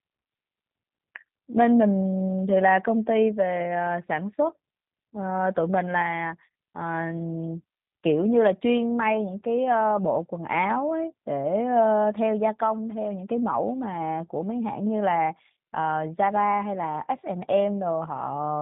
bên mình thì là công ty về ờ, sản xuất Ờ, tụi mình là ờ, kiểu như là chuyên may những cái ờ, bộ quần áo ấy để ờ, theo gia công theo những cái mẫu mà của mấy hãng như là ờ, Zara hay là H&M rồi họ